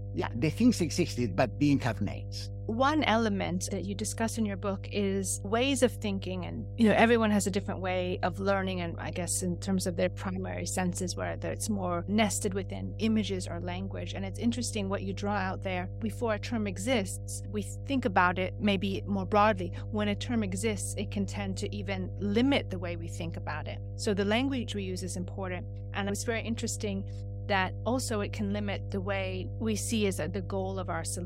yeah, the things existed, but didn't have names one element that you discuss in your book is ways of thinking and you know everyone has a different way of learning and i guess in terms of their primary senses whether it's more nested within images or language and it's interesting what you draw out there before a term exists we think about it maybe more broadly when a term exists it can tend to even limit the way we think about it so the language we use is important and it's very interesting that also it can limit the way we see as a, the goal of our